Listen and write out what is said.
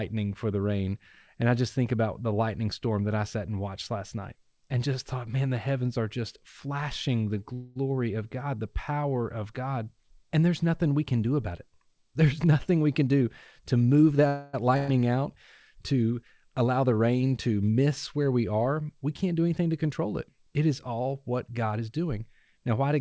lightning for the rain. And I just think about the lightning storm that I sat and watched last night and just thought, man, the heavens are just flashing the glory of God, the power of God, and there's nothing we can do about it. There's nothing we can do to move that lightning out, to allow the rain to miss where we are. We can't do anything to control it. It is all what God is doing. Now, why did